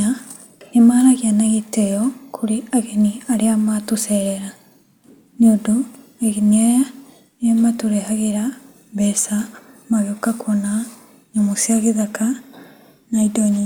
nĩmaragia na gĩtĩo kũrĩ ageni arĩa matũcerera. Nĩũndũ ageni aya nĩmatũrehagĩra mbeca magĩũka kuona nyamũ cia gĩthaka na indo ingĩ